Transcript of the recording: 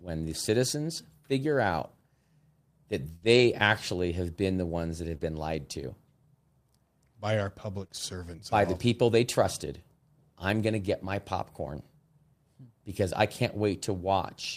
when the citizens figure out that they actually have been the ones that have been lied to by our public servants, by the people they trusted. I'm going to get my popcorn because I can't wait to watch